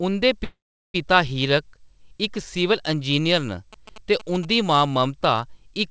उंʼदे पिता, हीरक, इक सिविल इंजीनियर न, ते उंʼदी मां, ममता,